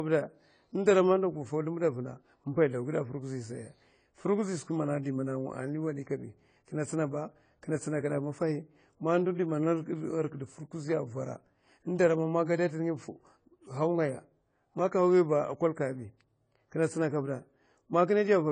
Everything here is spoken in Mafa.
kabeda in ndara man vina faw sldimbada a vina in pai sldaw a gida firkuzi say a, fukuzi sa skwi indi m liwali kabi kina tsina kada maffahi man ndou in rikida firkuzi a vara man gada t’ringaibi naingaya man kabi a kwalka bi kina tsina kabda man kina de a vara